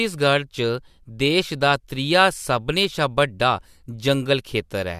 छत्तीसगढ़ च देश दा त्रीया सभनें शा बड्डा जंगल खेतर